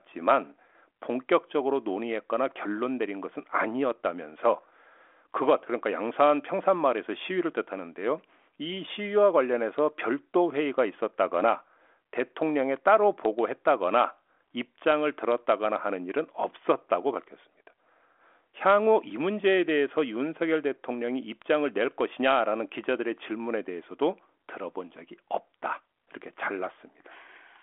같지만 본격적으로 논의했거나 결론 내린 것은 아니었다면서 그것 그러니까 양산 평산말에서 시위를 뜻하는데요. 이 시위와 관련해서 별도 회의가 있었다거나 대통령에 따로 보고했다거나 입장을 들었다거나 하는 일은 없었다고 밝혔습니다. 향후 이 문제에 대해서 윤석열 대통령이 입장을 낼 것이냐라는 기자들의 질문에 대해서도 들어본 적이 없다. 이렇게 잘랐습니다.